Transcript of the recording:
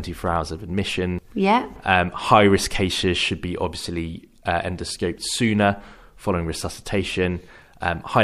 24 hours of admission. Yeah. Um, high risk cases should be obviously uh, endoscoped sooner following resuscitation. Um, high